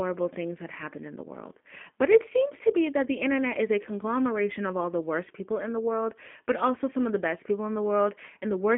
horrible things that happen in the world. But it seems to be that the internet is a conglomeration of all the worst people in the world, but also some of the best people in the world. And the worst